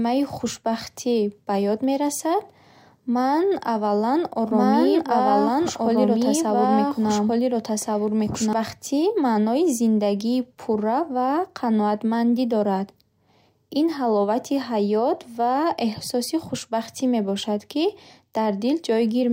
хушбахтӣ ба ёд мерасад, ман аввалан оромӣ ва хушҳолиро тасаввур мекунам. Хушбахтӣ маънои зиндагии пурра ва қаноатмандӣ дорад. Ин ҳаловати ҳаёт ва эҳсоси хушбахтӣ мебошад, ки дар дил ҷойгир